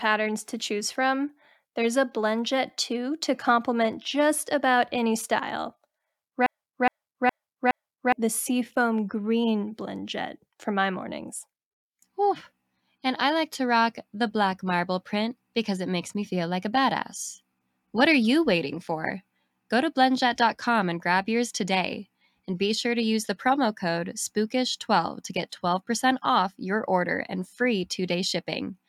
patterns to choose from, there's a BlendJet 2 to complement just about any style. Right the Seafoam Green BlendJet for my mornings. Oof. And I like to rock the black marble print because it makes me feel like a badass. What are you waiting for? Go to blendjet.com and grab yours today. And be sure to use the promo code SPOOKISH12 to get 12% off your order and free two day shipping.